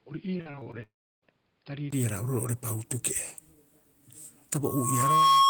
Orii'iira roo'ore ta riirii- haraaboro roo'ore pahutu ke'e, ta bo ou'iaroea